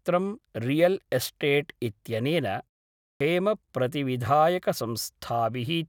real estate इत्यनेन, क्षेमप्रतिविधायकसंस्थाभिः